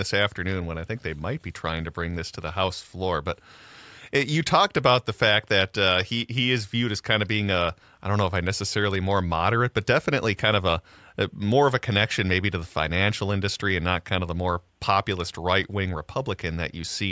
this afternoon when I think they might be trying to bring this to the House floor. But it, eh, you talked about the fact that uh, he he is viewed as kind of being a I don't know if I necessarily more moderate, but definitely kind of a, a more of a connection maybe to the financial industry and not kind of the more populist right wing Republican that you see